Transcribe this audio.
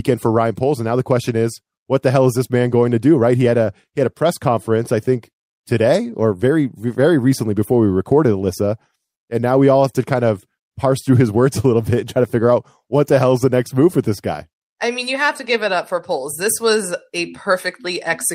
weekend for Ryan Poles. And now the question is, what the hell is this man going to do? Right. He had a he had a press conference, I think, today or very, very recently before we recorded Alyssa. And now we all have to kind of parse through his words a little bit and try to figure out what the hell's the next move with this guy. I mean, you have to give it up for Poles. This was a perfectly